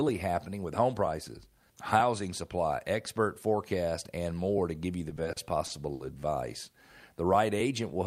happening with home prices, housing supply, expert forecast, and more to give you the best possible advice. The right agent will